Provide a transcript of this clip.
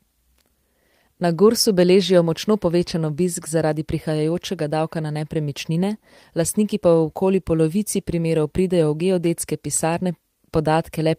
Na Gursu beležijo močno povečan obisk zaradi prihajajočega davka na nepremičnine, lastniki pa v okoli polovici primerov pridejo v geodetske pisarne podatke le